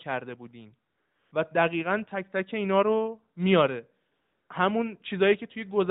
کرده بودین و دقیقا تک تک اینا رو میاره همون چیزایی که توی